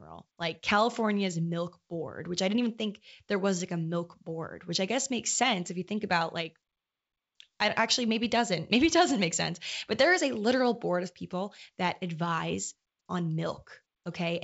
general. Like California's milk board, which I didn't even think there was like a milk board, which I guess makes sense if you think about like I actually maybe doesn't. Maybe it doesn't make sense. But there is a literal board of people that advise on milk, okay?